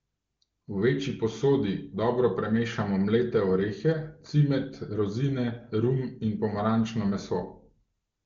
V večji posodi dobro premešamo mlete orehe, cimet, rozine, rum in pomarančno meso.